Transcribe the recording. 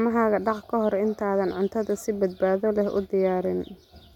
Gacmaha dhaq ka hor intaadan cuntada si badbaado leh u diyaarin.